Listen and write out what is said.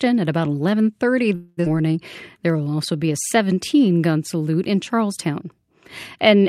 at about 11:30 this morning. There will also be a 17-gun salute in Charlestown. An